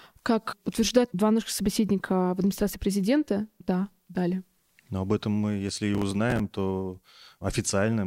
Как утверждает два наших собеседника в администрации президента, да, дали. Но об этом мы, если и узнаем, то официально,